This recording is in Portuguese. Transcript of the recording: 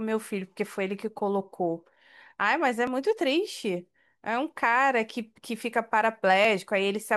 meu filho, porque foi ele que colocou. Ai, mas é muito triste. É um cara que, que fica paraplégico, aí ele se,